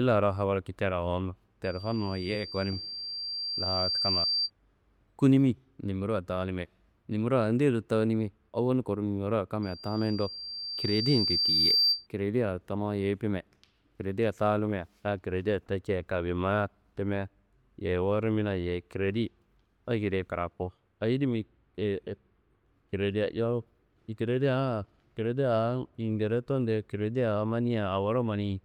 laro habar kiciyaro awono? Telefonnumma yeyi gonimia kamma kunimi nimera tawunimia. Nimera ndeyedo tawunimi? Awol kuru nimera kammiye tawunindo, kredi ñu diye, krediya tumu yifimia, krediya tawunumia, na kredia tacia kabinma timia, yeyi wu rimina yeyi kredi akediye kraku. Ayi dimi? Yeyi k- krediya yowo krediya a krediya a ngede tundeye krediya a mania aworo mani